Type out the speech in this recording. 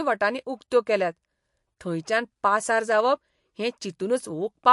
वटांनी उक्त्यो केल्यात. थंयच्यान पासार जावप हें चिंतूनच ओंकपाक